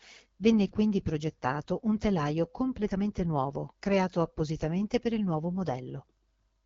Venne quindi progettato un telaio completamente nuovo, creato appositamente per il nuovo modello.